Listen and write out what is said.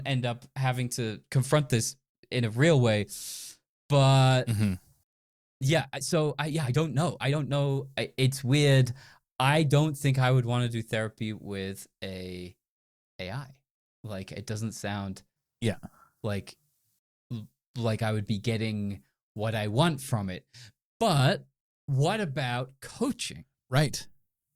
end up having to confront this in a real way, but. Mm-hmm. Yeah, so I yeah, I don't know. I don't know. It's weird. I don't think I would want to do therapy with a AI. Like it doesn't sound yeah. Like like I would be getting what I want from it. But what about coaching? Right.